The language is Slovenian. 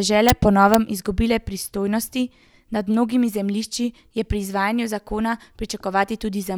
dežele po novem izgubile pristojnosti nad mnogimi zemljišči, je pri izvajanju zakona pričakovati tudi